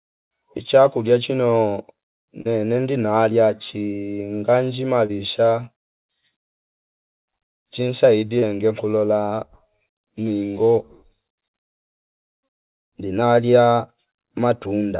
Ichakulia chino ne- nengi nawalia chi nganjima lisha nji nsaidia nge nkulola ningo ndinalia matunda,